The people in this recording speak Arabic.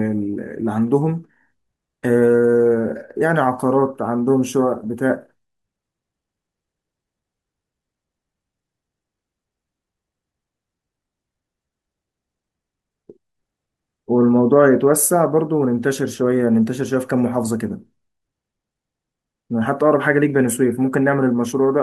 ال- اللي عندهم آه، يعني عقارات عندهم شقق بتاع والموضوع يتوسع برضو وننتشر شوية ننتشر شوية في كام محافظة كده يعني حتى اقرب حاجه ليك بني سويف ممكن نعمل المشروع ده